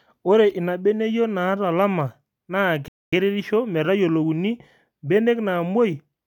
Ore Ina beneyio naata olama naa keretisho metayiolouni mbenek naamoi